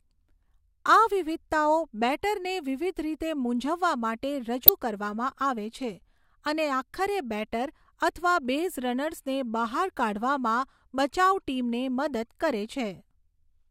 આ વિવિધતાઓ બેટરને વિવિધ રીતે મૂંઝવવા માટે રજૂ કરવામાં આવે છે, અને આખરે બેટર અથવા બેઝ રનર્સને બહાર કાઢવામાં બચાવ ટીમને મદદ કરે છે.